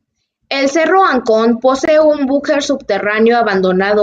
El cerro Ancón posee un búnker subterráneo abandonado,